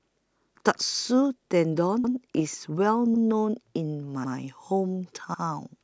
Katsu Tendon IS Well known in My Hometown